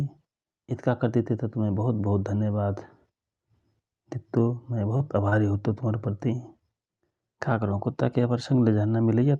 इतका कर दे ते ता मिर तुमके बहुत बहुत धन्यवाद दित्तो मय बहुत अभारी हुइतो तुमहर प्रति का करौ कुत्ता के अपन संग लैजान नमिलैया